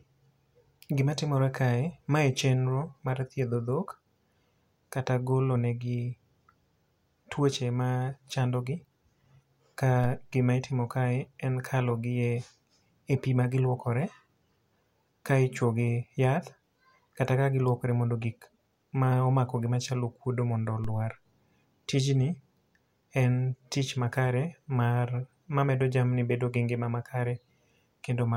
Gima timore kae, mae chenro mar thiedho dhok kata golo negi tuoche ma chando gi. Ka gima itimo kae en kalo gi e pi ma gilwokore ka ichwo gi yath, kata ka gilwokre mondo gik ma omakogi machalo okwodo mondo olwar. Tijni en tich makare mar, ma medo jamni bedo gi ngima makare kendo